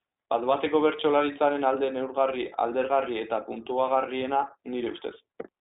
Bat-bateko bertsolaritzaren alde neurgarri, alderagarri eta puntuagarriena, nire ustez.